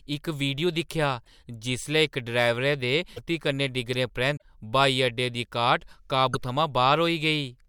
इक वीडियो दिक्खेआ जिसलै इक ड्राइवरै दे गलती कन्नै डिग्गने परैंत्त ब्हाई अड्डे दी कार्ट काबू थमां बाह्‌र होई गेई।